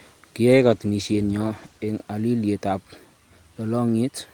Kiyae katunishennyo eng haliyet ab lalongiet